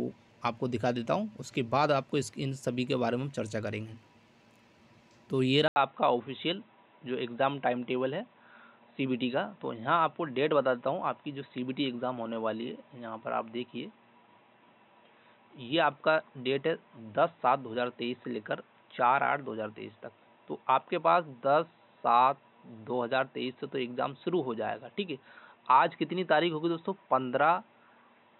आपको दिखा देता हूँ उसके बाद आपको इस इन सभी के बारे में हम चर्चा करेंगे तो ये रहा आपका ऑफिशियल जो एग्ज़ाम टाइम टेबल है सी का तो यहाँ आपको डेट बता देता हूँ आपकी जो सी एग्ज़ाम होने वाली है यहाँ पर आप देखिए ये आपका डेट है दस सात दो हज़ार तेईस से लेकर चार आठ दो हज़ार तेईस तक तो आपके पास दस सात दो हज़ार तेईस से तो एग्ज़ाम शुरू हो जाएगा ठीक है आज कितनी तारीख होगी दोस्तों पंद्रह